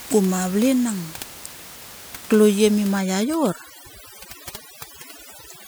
Kuma vle klo yie ngima yayor.